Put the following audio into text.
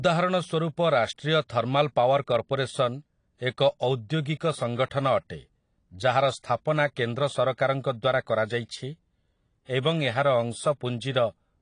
ଉଦାହରଣ ସ୍ୱରୂପ ରାଷ୍ଟ୍ରୀୟ ଥର୍ମାଲ୍ ପାୱାର୍ କର୍ପୋରେସନ୍ ଏକ ଔଦ୍ୟୋଗିକ ସଙ୍ଗଠନ ଅଟେ ଯାହାର ସ୍ଥାପନା କେନ୍ଦ୍ର ସରକାରଙ୍କଦ୍ୱାରା କରାଯାଇଛି ଏବଂ ଏହାର ଅଂଶପୁଂଜୀର